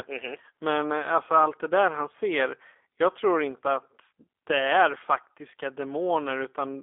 Mm -hmm. Men eh, alltså allt det där han ser, jag tror inte att det är faktiska demoner utan